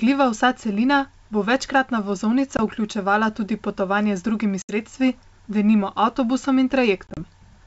vsa celina, bo večkratna vozovnica vključevala tudi potovanje z drugimi sredstvi, denimo avtobusom in trajektom.